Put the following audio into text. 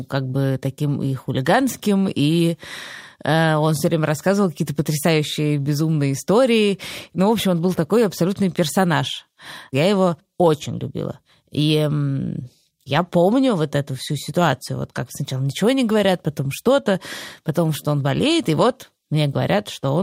как бы таким и хулиганским, и э, он все время рассказывал какие-то потрясающие, безумные истории. Ну, в общем, он был такой абсолютный персонаж. Я его очень любила. И я помню вот эту всю ситуацию. Вот как сначала ничего не говорят, потом что-то, потом что он болеет, и вот мне говорят, что